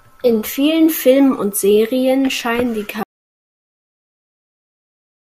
In vielen Filmen und Serien scheinen die